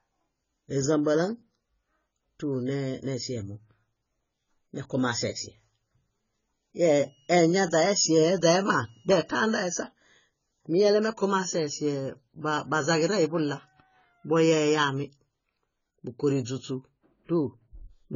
ézumbalã tú ne- neŝemo, nekomaseeŝe. Eñaźaeŝe aźaeḃaan detã daesa, mielemekomaseeŝee, bazaġirai bulla, boyeyaami. Búkoriźuśutu